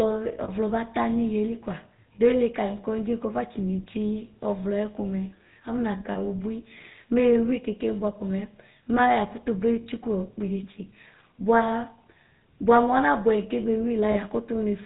ɔvlɔ bata niɣeli koa; duele kayi nu kɔŋdzi kɔɖatsi ne dzi ɔvlɔaɛkumɛ, afɔnaka ubui. Mewi kekeʋ bua komɛ mayaakotosue tsukuɔɔ kpidetsu. Bua, bua mɔnabuɛ kebewi la, yakutu nui